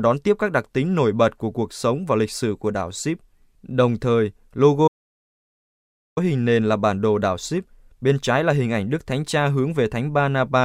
đón tiếp các đặc tính nổi bật của cuộc sống và lịch sử của đảo Ship. Đồng thời, logo hình nền là bản đồ đảo Ship, bên trái là hình ảnh Đức Thánh Cha hướng về Thánh Barnaba,